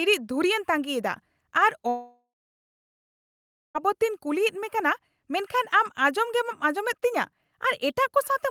ᱴᱤᱲᱤᱡ ᱫᱷᱩᱨᱤᱭᱟᱹᱧ ᱛᱟᱸᱜᱤ ᱮᱫᱟ ᱟᱨ ᱵᱟᱵᱚᱫ ᱛᱮᱧ ᱠᱩᱞᱤᱭᱮᱫ ᱢᱮ ᱠᱟᱱᱟ ᱢᱮᱱᱠᱷᱟᱱ ᱟᱢ ᱟᱸᱡᱚᱢᱜᱮ ᱵᱟᱢ ᱟᱸᱡᱚᱢᱮᱫ ᱛᱤᱧᱟ ᱟᱨ ᱮᱴᱟᱜ ᱠᱚ ᱥᱟᱣᱛᱮᱢ